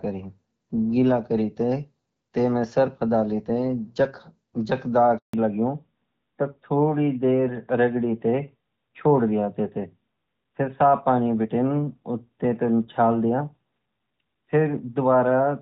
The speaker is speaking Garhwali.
करी गिला करी ते तेमा सर्फ़ डाली ते जख दाग ची लग्युं तख थोड़ी देर रगडीते छोड़ी दिया फिर साफ पानी बिटिन तेते छाल दियां फिर दुबारा